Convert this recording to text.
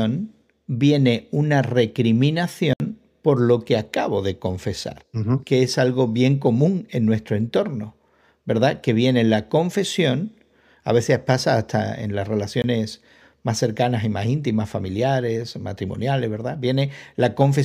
viene una recriminación por lo que acabo de confesar, que es algo bien común en nuestro entorno, ¿verdad? Que viene la confesión, a veces pasa hasta en las relaciones más cercanas y más íntimas, familiares, matrimoniales, ¿verdad? Viene la confesión